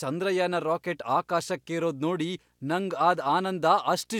Chandrayaan rocket ಆಕಾಶಕ್ಕೇರೋದ್ ನೋಡಿ ನಂಗ್ ಆದ್ ಆನಂದ